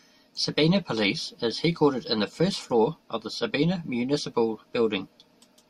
Sabina Police is headquartered in the first floor of the Sabina Municipal Building.